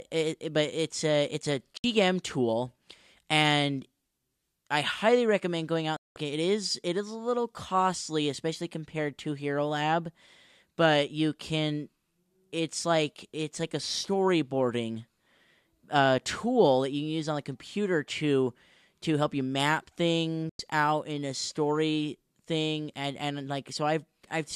it, it, but it's a it's a GM tool, and I highly recommend going out looking. It is it is a little costly, especially compared to Hero Lab, but you can. It's like it's like a storyboarding uh, tool that you can use on the computer to to help you map things out in a story thing and and like so I've I've